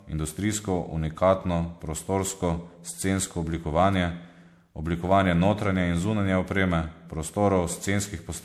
industrijsko, unikatno, prostorsko, scensko oblikovanje, oblikovanje notranje in zunanje opreme, prostorov, scenskih